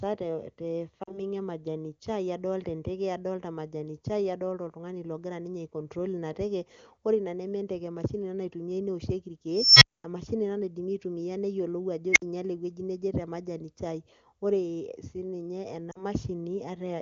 tefaming emajani chai , adolita enteke adolta majani  chai adolita oltung'ani logira ninye aikontrol ina teke. Ore ina nementeke, emashini ina naitumiai neoshoki irkeek emashini ina naidimi aitumia neyolou ajo einyale ewueji neje temajani  chai. Ore siininye ena mashini ataa